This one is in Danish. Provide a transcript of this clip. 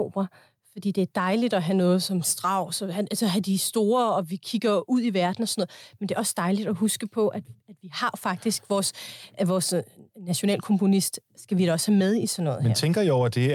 fordi det er dejligt at have noget som Strauss, og han, altså have de store, og vi kigger ud i verden og sådan noget. Men det er også dejligt at huske på, at, at vi har faktisk vores, at vores øh, nationalkomponist, skal vi da også have med i sådan noget Men her. tænker I over det,